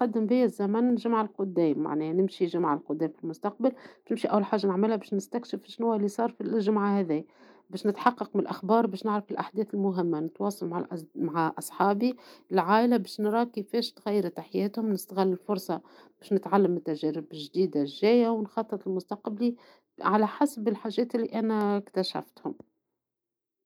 تقدمت أسبوع في المستقبل، نحب نشوف كيفاش تطورت الأمور. نحب نتابع الأخبار ونشوف المشاريع اللي كنت نشتغل عليها. يمكن نعمل تغييرات في خططي بناءً على الأحداث. نحب نلتقي بأصحابي ونتشارك تجاربنا، ونستعد للمرحلة الجديدة اللي باش نعيشها.